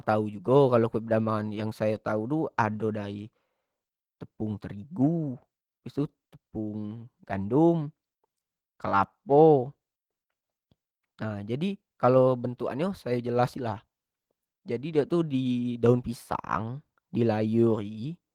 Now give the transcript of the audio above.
tau jugo kalo kue padamaran kalo yang sayo tau tu ado dari tepung terigu, hbis tu tepung gandum, kelapo, nah jadi kalo bentuk an nyo sayo jelasi lah jadi dio itu di daun pisang di layi i,